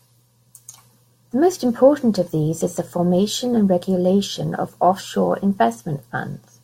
The most important of these is the formation and regulation of offshore investment funds.